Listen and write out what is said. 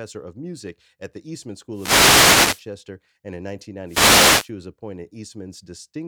of music at the Eastman School of Music in Rochester. And in 1994, she was appointed Eastman's Distinguished